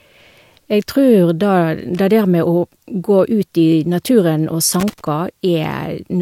Jeg tror det det der med å gå ut i naturen og sanke er